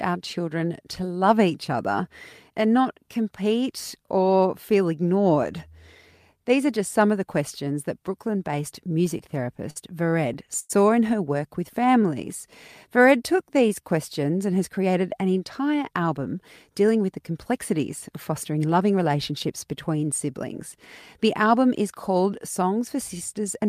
our children to love each other and not compete or feel ignored? These are just some of the questions that Brooklyn based music therapist Vered saw in her work with families. Vered took these questions and has created an entire album dealing with the complexities of fostering loving relationships between siblings. The album is called Songs for Sisters and